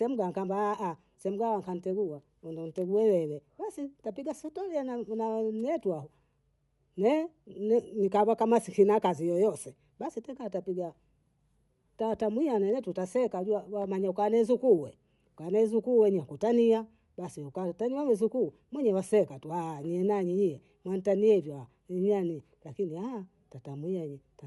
sehemu gani, nkamwambia sehemu gani akantegua, we ndo ntegue wewe, basi twapiga sitori na waumi yetu hao, nikawa kama sifi na kazi yoyose basi takaa tapiga tamwia ami yetu taseka wamanyoka nezukuwe, kanizukiwe nekutenia, basi wakawa tena we mwizukuu mwenyewe waseka tu ni nanii ntanie hivyo ni nani lakini tatamwie